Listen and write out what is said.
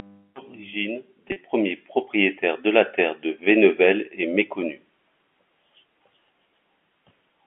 L'origine des premiers propriétaires de la terre de Vénevelles est méconnue.